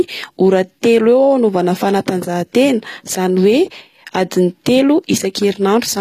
ora telo eo anaovana fanatanjahatena. Izany hoe adiny telo isak'erinadro